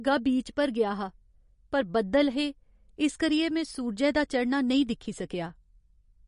बीच पर गेआ हा, पर बद्दल हे इस करियै में सूरजै दा चढ़ना नेईं दिक्खी सकेआ।